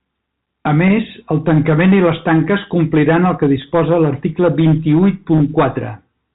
A més el tancament i les tanques compliran el que disposa l'article vint-i-huit punt quatre.